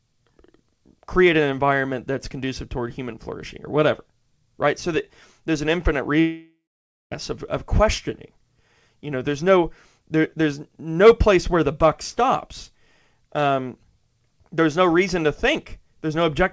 create an environment that's conducive toward human flourishing or whatever, right? So that there's an infinite regre of, of questioning. You know, there's no there, there's no place where the buck stops. Um, there's no reason to think. There's no objective